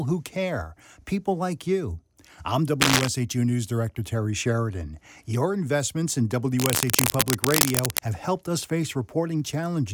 who care, people like you. I'm WSHU News Director Terry Sheridan. Your investments in WSHU Public Radio have helped us face reporting challenges